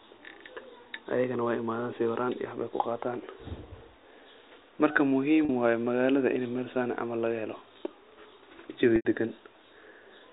ayigana waay imaadaan sawiraan iyo wax bay ku qaataan. Marka, muhiim waay magaalada in meel saan ah camal lagahelo. Jawi degan